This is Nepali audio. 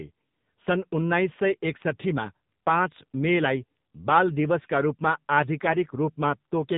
सन् उन्नाइस सय एकसट्ठीमा पाँच मेलाई बाल दिवसका रूपमा आधिकारिक रूपमा तोकेको